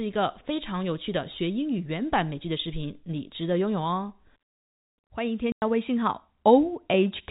一个非常有趣的学英语原版美剧的视频，你值得拥有哦！欢迎添加微信号 o h